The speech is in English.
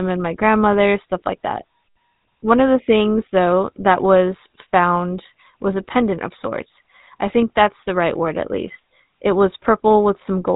and my grandmother, stuff like that. One of the things, though, that was found was a pendant of sorts. I think that's the right word, at least. It was purple with some gold